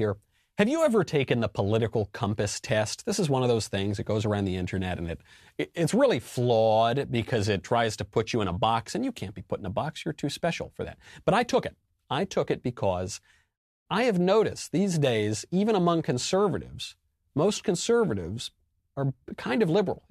here. Have you ever taken the political compass test? This is one of those things that goes around the internet and it, it, it's really flawed because it tries to put you in a box and you can't be put in a box. You're too special for that. But I took it. I took it because I have noticed these days, even among conservatives, most conservatives are kind of liberal.